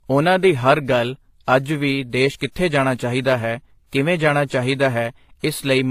ਉਨ੍ਹਾਂ ਦੀ ਹਰ ਗੱਲ ਅੱਜ ਵੀ ਦੇਸ਼ ਕਿੱਥੇ ਜਾਣਾ ਚਾਹੀਦਾ ਹੈ, ਕਿਵੇਂ ਜਾਣਾ ਚਾਹੀਦਾ ਹੈ, ਇਸ ਲਈ